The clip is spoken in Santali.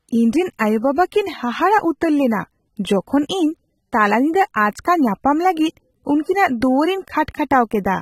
ᱤᱧᱨᱮᱱ ᱟᱭᱳᱼᱵᱟᱵᱟ ᱠᱤᱱ ᱦᱟᱦᱟᱲᱟᱜ ᱩᱛᱟᱹᱨ ᱞᱮᱱᱟ ᱡᱚᱠᱷᱚᱱ ᱤᱧ ᱛᱟᱞᱟᱧᱤᱫᱟᱹ ᱟᱪᱠᱟ ᱧᱟᱯᱟᱢ ᱞᱟᱹᱜᱤᱫ ᱩᱱᱠᱤᱱᱟᱜ ᱫᱩᱣᱟᱹᱨᱤᱧ ᱠᱷᱟᱴᱼᱠᱷᱟᱴᱟᱣ ᱠᱮᱫᱟ